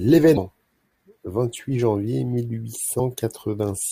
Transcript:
L'ÉVÉNEMENT, vingt-huit janvier mille huit cent quatre-vingt-six.